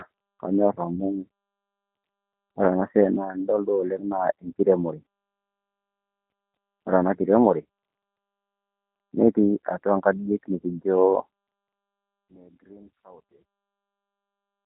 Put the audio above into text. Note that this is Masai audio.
kanyor amu ore ena siaai tenidol duo oleng naa enkiremore ore ena kiremore netii atua inkajijik nikijio ine Green houses